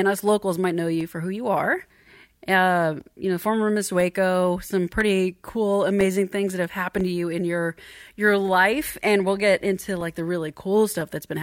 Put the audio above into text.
us locals might know you for who you are. Uh, you know, former Miss Waco, some pretty cool, amazing things that have happened to you in your your life, and we'll get into like the really cool stuff that's been